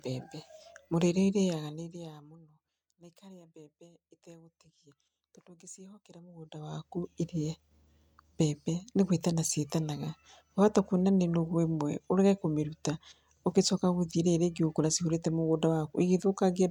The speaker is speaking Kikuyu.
mbembe, mũrĩre irĩyaga nĩ irĩyaga mũno, na ĩkaria mbembe ĩtegũtigia, tondũ ũngĩciĩhokera mũgũnda waku irie mbembe, nĩ gwĩtana cĩtanaga, wahota kuona nĩ nũgũ ĩmwe, ũrege kũmĩruta, ũgĩcoka gũthiĩ rĩrĩ rĩngĩ ũgũkora cihũrĩte mũgũnda waku, igĩthokangia